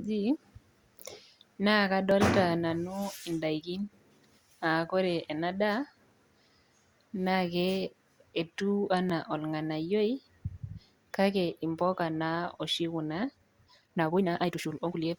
naa kadolita nanu edaiki aa ore ena daa ketieu ena orng'anayio kake mbuka naa oshi Kuna napuoi naa aitushul oo